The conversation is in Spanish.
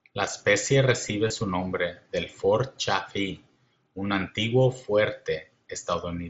La especie recibe su nombre del Fort Chaffee, un antiguo fuerte estadounidense.